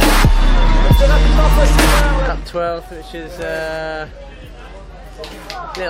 which is a uh, little